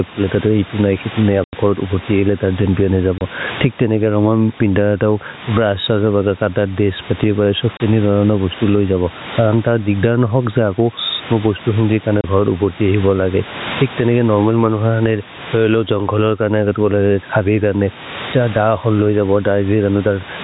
गले, ता तेने इतु नाइखे, तेने अगो घरड उपड़ी एले, तीक तेने के रमान पिंदारा ता व्राश्वा जाबागा। काथार देश पत्री पराई, सोफ केनी जुकार लगबो, कारां ता दिग्दारन होग जाने जाइफ गले, ता तेने जुकार लगबो, कोटिके थिक तेने के